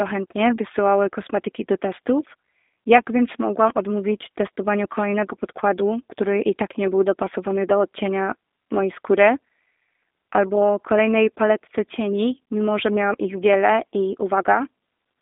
chętnie wysyłały kosmetyki do testów, jak więc mogłam odmówić testowaniu kolejnego podkładu, który i tak nie był dopasowany do odcienia mojej skóry – albo kolejnej paletce cieni, mimo że miałam ich wiele i uwaga, na